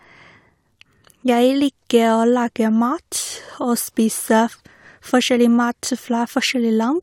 Jeg liker å lage mat og spise f forskjellig mat fra forskjellig land.